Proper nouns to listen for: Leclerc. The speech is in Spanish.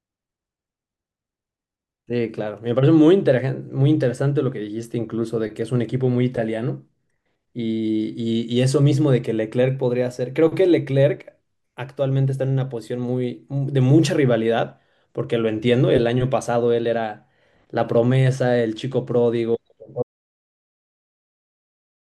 Sí, claro. Me parece muy interesante, muy interesante lo que dijiste incluso de que es un equipo muy italiano. Y, y- y eso mismo de que Leclerc podría hacer. Creo que Leclerc actualmente está en una posición muy de mucha rivalidad, porque lo entiendo. El año pasado él era la promesa, el chico pródigo. Todo tenía